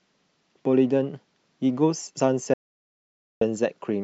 Polident Ego Sunsense Benzac Cream